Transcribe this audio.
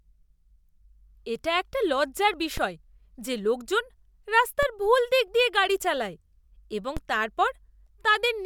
এটা একটা লজ্জার বিষয় যে লোকজন রাস্তার ভুল দিক দিয়ে গাড়ি চালায় এবং তারপর তাদের